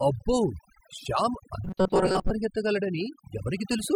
అబ్బో! శ్యామ్ అంత త్వరగా పరుగెత్తగలడని ఎవరికి తెలుసు?